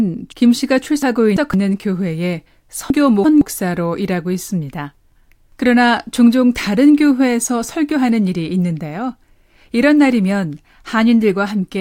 김 씨가 출석하고 있는 교회에 선교 목사로 일하고 있습니다. 그러나 종종 다른 교회에서 설교하는 일이 있는데요. 이런 날이면 한인들과 함께